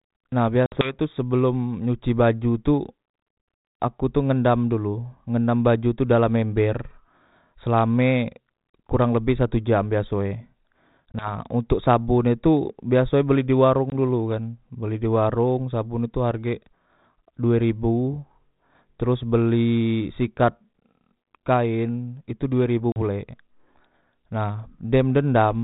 Nah biasoe tu sebelom nyuci baju tu aku tu ngendam dulu ngendam baju tu dalam ember selame kurang lebe satu jam biasoe nah ontok sabun e tu biasoe beli di warong dulu kan beli di warong sabon tu hargek due ribu teros beli sikat kaen itu due ribu pulek nah dem ngendam